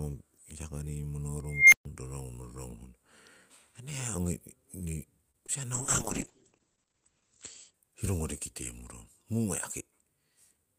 hiya kori monorungkong rorongumo roronguhnong. Nii aii ongi nui u'kisa nawa'ngori hiru ngorikite murong, mungo yaki